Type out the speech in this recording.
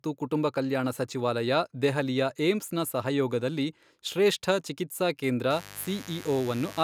ಕುಟುಂಬ ಕಲ್ಯಾಣ ಸಚಿವಾಲಯ ದೆಹಲಿಯ ಏಮ್ಸ್ ನ ಸಹಯೋಗದಲ್ಲಿ ಶ್ರೇಷ್ಠ ಚಿಕಿತ್ಸಾ ಕೇಂದ್ರ ಸಿಒಇ ಅನ್ನು